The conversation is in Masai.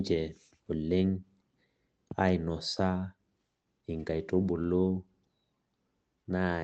ninche oleng ainosa inkaitubulu nai